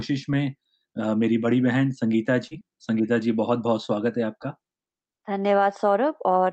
कोशिश में मेरी बड़ी बहन संगीता जी संगीता जी बहुत बहुत स्वागत है आपका धन्यवाद सौरभ और